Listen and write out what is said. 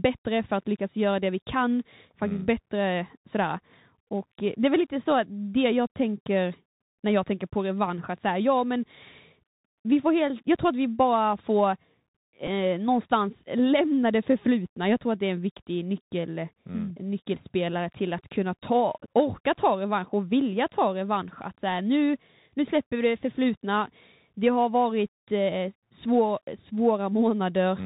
bättre, för att lyckas göra det vi kan, faktiskt mm. bättre sådär. Och eh, det är väl lite så att det jag tänker när jag tänker på revansch, att säga ja men vi får helt, jag tror att vi bara får eh, någonstans lämna det förflutna. Jag tror att det är en viktig nyckel, eh, mm. nyckelspelare till att kunna ta, orka ta revansch och vilja ta revansch. Att så nu, nu släpper vi det förflutna. Det har varit eh, svår, svåra månader.